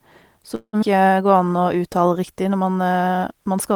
Som ikke går an å uttale riktig når man man